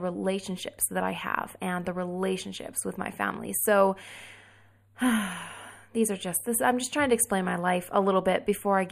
relationships that I have and the relationships with my family. So these are just this I'm just trying to explain my life a little bit before I get